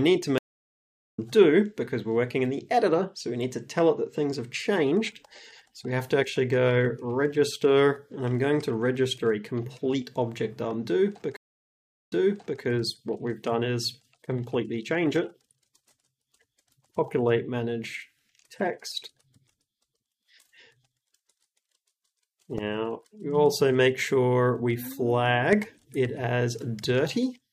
need to make and do, because we're working in the editor, so we need to tell it that things have changed, so we have to actually go register, and I'm going to register a complete object undo because what we've done is completely change it. Populate manage text. Now, you also make sure we flag it as dirty.